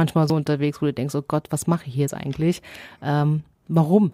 manchmal so unterwegs, wo du denkst, oh Gott, was mache ich jetzt eigentlich? Ähm, warum?